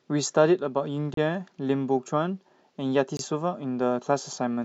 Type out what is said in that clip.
I'm thinking of visiting Sweden Can YOU Go with Me